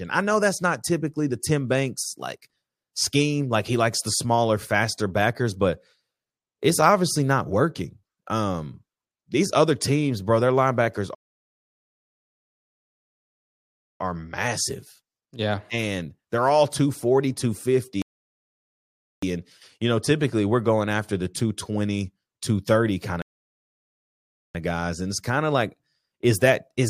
I know that's not typically the Tim Banks like scheme. Like he likes the smaller, faster backers, but it's obviously not working. Um, these other teams, bro, their linebackers are massive. Yeah. And they're all 240, 250. And, you know, typically we're going after the 220, 230 kind of guys. And it's kind of like, is that is